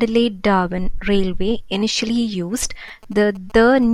Adelaide-Darwin railway initially used the "The New